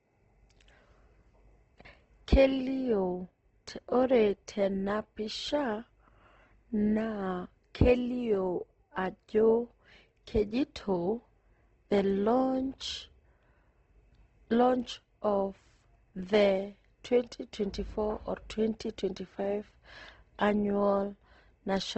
Kelio ore tenapisha na kelio ajo kejito the launch launch of the twenty twenty five twenty twenty for annualnational